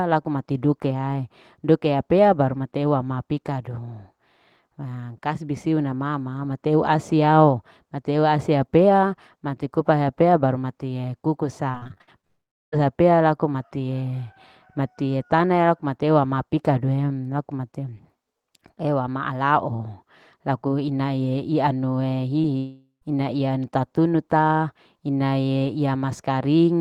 nikome.